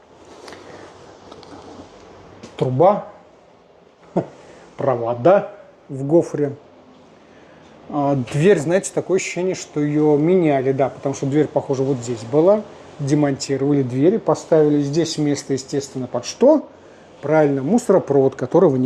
труба, провода в гофре. А, дверь, знаете, такое ощущение, что ее меняли, да, потому что дверь, похоже, вот здесь была. Демонтировали двери, поставили здесь место, естественно, под что? Правильно, мусоропровод, которого